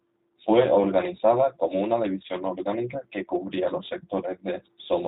Fue organizada como una división orgánica que cubría los sectores de